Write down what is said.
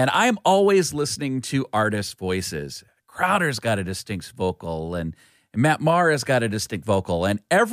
I'm always listening to artists' voices. Crowder's got a distinct vocal, and Matt Maher has got a distinct vocal. And every